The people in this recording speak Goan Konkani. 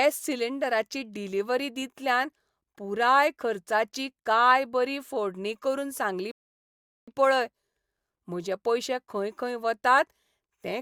गॅस सिलींडराची डिलिव्हरी दितल्यान पुराय खर्चाची काय बरी फोडणी करून सांगली पळय. म्हजे पयशे खंय खंय वतात तें